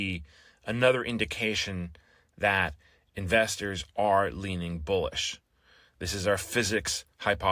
be another indication that investors are leaning bullish. This is our physics